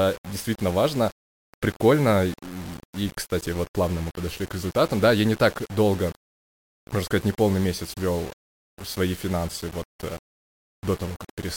действительно важно, прикольно. И, кстати, вот плавно мы подошли к результатам. Да, я не так долго, можно сказать, не полный месяц вел свои финансы вот э, до того, как